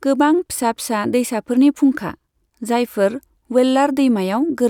गोबां फिसा फिसा दैसाफोरनि फुंखा, जायफोर वेल्लार दैमायाव